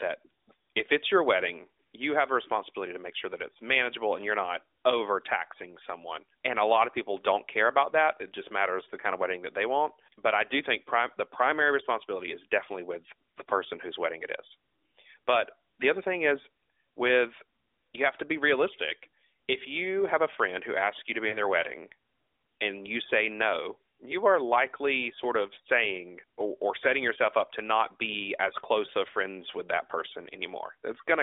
That if it's your wedding, you have a responsibility to make sure that it's manageable and you're not overtaxing someone. And a lot of people don't care about that. It just matters the kind of wedding that they want. But I do think prim- the primary responsibility is definitely with the person whose wedding it is. But the other thing is with you have to be realistic. If you have a friend who asks you to be their wedding and you say no, you are likely sort of saying or, or, setting yourself up to not be as close of friends with that person anymore. That's going to